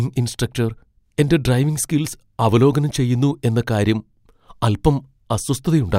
Instructor എന്റെ driving skills അവലോകനം ചെയ്യുന്നു എന്ന കാര്യം അൽപ്പം അസ്വസ്ഥതയുണ്ടാക്കുന്നു.